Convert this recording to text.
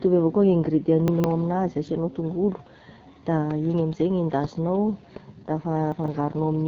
mitovy avao koa gn'ingredient haninao amignazy asiagnao tongolo da igny amin'izay gn'endasinao da afa- afangaronao